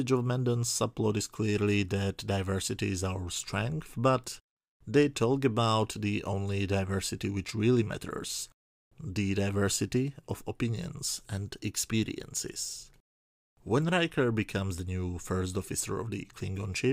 of Mendon's subplot is clearly that diversity is our strength, but they talk about the only diversity which really matters the diversity of opinions and experiences. When Riker becomes the new first officer of the Klingon ship,